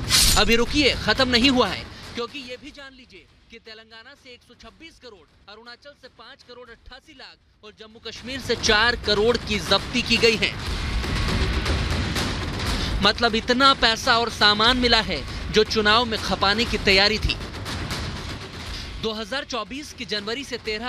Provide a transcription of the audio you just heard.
अभी रुकिए खत्म नहीं हुआ है क्योंकि ये भी जान लीजिए कि तेलंगाना से 126 करोड़ अरुणाचल से 5 करोड़ अट्ठासी लाख और जम्मू कश्मीर से 4 करोड़ की जब्ती की गई है मतलब इतना पैसा और सामान मिला है जो चुनाव में खपाने की तैयारी थी 2024 की जनवरी से 13